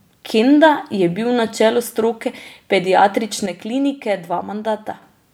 Kenda je bil na čelu stroke pediatrične klinike dva mandata.